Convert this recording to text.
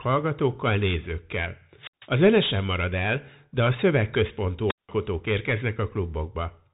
hallgatókkal, nézőkkel. A zene sem marad el, de a szövegközpontú alkotók érkeznek a klubokba.